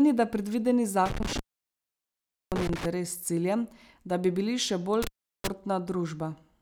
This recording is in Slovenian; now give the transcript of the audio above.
da predvideni zakon interes s ciljem, da bi bili še bolj športna družba.